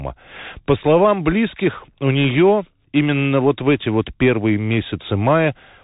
По словам близких, у нее именно вот в эти вот первые месяцы мая